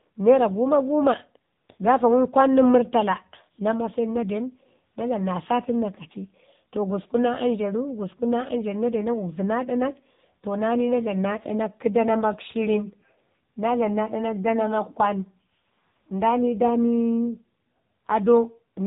nerra guuma guuma gaafan ngum kwan nən murrtala, na masen na den na dlamu na saatin na kaci. To gusku naa anzharu, gusku naa anzharu, na de na gugzu naa ɗanak, nani na dlamu naa ɗanak ka dananak shirin, na dlama naa ɗanak kə danamak kwan, nda ni da ni ado